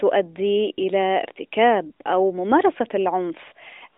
تؤدي الى ارتكاب او ممارسه العنف